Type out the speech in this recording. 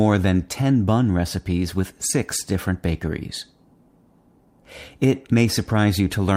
more than 10 bun recipes with six different bakeries. It may surprise you to learn